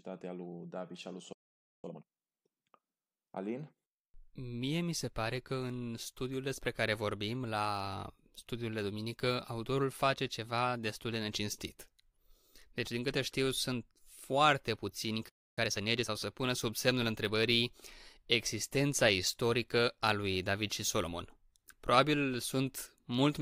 lui David și a lui Solomon? Alin? Mie mi se pare că în studiul despre care vorbim la studiul de duminică, autorul face ceva destul de necinstit. Deci, din câte știu, sunt foarte puțini care să nege sau să pună sub semnul întrebării existența istorică a lui David și Solomon. Probabil sunt mult